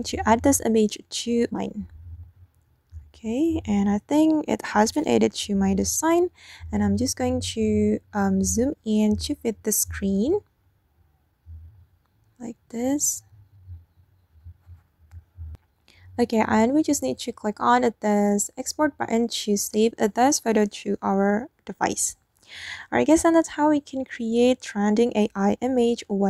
to add this image to design okay and I think it has been added to my design and I'm just going to um, zoom in to fit the screen like this Okay, and we just need to click on this export button to save this photo to our device. Alright guys, and that's how we can create trending AI image with